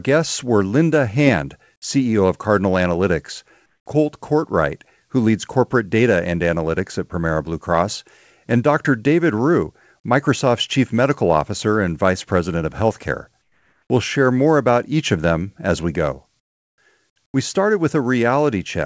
guests were Linda Hand, CEO of Cardinal Analytx, Colt Courtright, who leads corporate data and analytics at Premera Blue Cross, and Dr. David Rhew, Microsoft's Chief Medical Officer and Vice President of Healthcare. We'll share more about each of them as we go. We started with a reality check